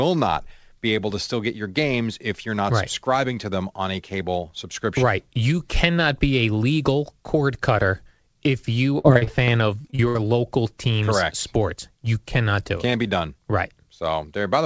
not be able to still get your games if you're not right. subscribing to them on a cable subscription. Right. You cannot be a legal cord cutter if you are a fan of your local team's Correct. sports, you cannot do it. Can't be done. Right. So there. By the